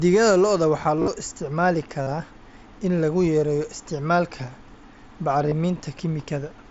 Digada lo'da waxaa loo isticmaali karaa in lagu yareeyo isticmaalka bacriminta kiimikada.